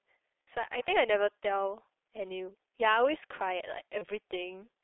it's like I think I never tell Henew yea I always cry at like everything